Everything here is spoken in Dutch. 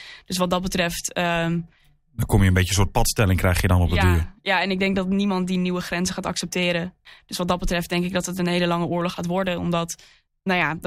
Dus wat dat betreft... Ehm, dan kom je een beetje een soort padstelling krijg je dan op het ja, duur. Ja, en ik denk dat niemand die nieuwe grenzen gaat accepteren. Dus wat dat betreft denk ik dat het een hele lange oorlog gaat worden. Omdat nou ja, dan